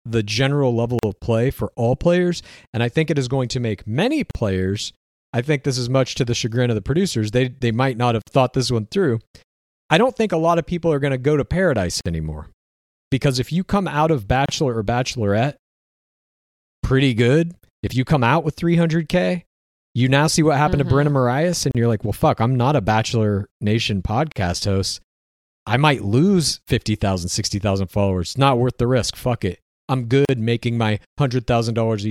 the general level of play for all players, and I think it is going to make many players I think this is much to the chagrin of the producers. They they might not have thought this one through. I don't think a lot of people are going to go to Paradise anymore. Because if you come out of Bachelor or Bachelorette pretty good, if you come out with 300k, you now see what happened mm-hmm. to Brenna Morais and you're like, "Well, fuck, I'm not a Bachelor Nation podcast host. I might lose 50,000, 60,000 followers. not worth the risk. Fuck it. I'm good making my $100,000 a